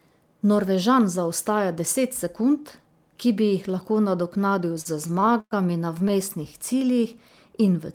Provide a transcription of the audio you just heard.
Norvežan zaostaja deset sekund, ki bi jih lahko nadoknadil z zmagami na vmesnih ciljih in v